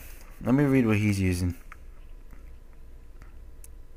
Let me read what he's using.